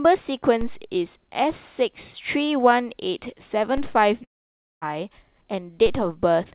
Sequence is S six three one eight seven five I and date of birth